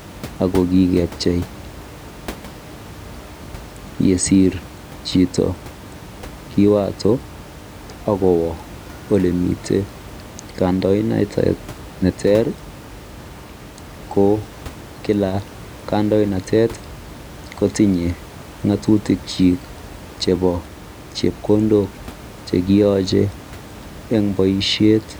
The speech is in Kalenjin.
akokikepchei yesir Chito kiwato agowa olemiten kandoinatet neter ko kila kandoinatet kotinye ngatutik chik chebo chepkondok cheyache en baishet